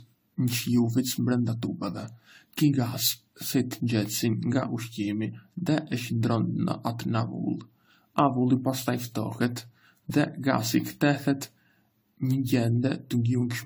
që lëviz brënda tubave. Ky gaz thith nxehtësinë nga ushqimi dhe e shndërron atë në avull. Avulli pastaj ftohet dhe gazi kthehet në gjendje të lëngshme,